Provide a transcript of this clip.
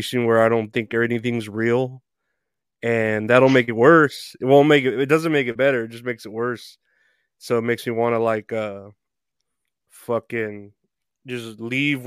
where I don't think anything's real, and that'll make it worse. It won't make it. It doesn't make it better. It just makes it worse. So it makes me want to like uh fucking just leave